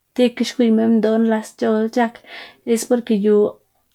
tikga xwiyma lëꞌ minndoꞌ nlasc̲h̲ola c̲h̲ak, es porke yu